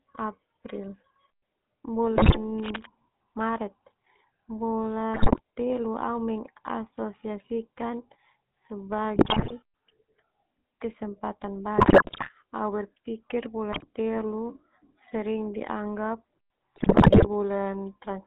April bulan Maret bula telu au mengasosiasikan sebagai kesempatan baru. Au berpikir bula telu sering dianggap sebagai bulan